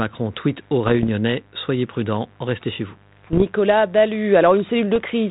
Macron tweet aux Réunionnais, soyez prudents, restez chez vous. Nicolas Balu. Alors une cellule de crise